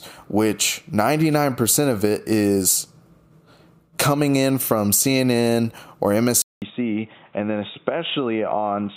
which 99% of it is coming in from CNN or MSNBC. And then, especially on